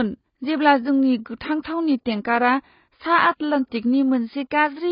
जेब्ला जोंनि गोथां थावनि टेंकारा सा आटलान्टिकनि मोनसे गाज्रि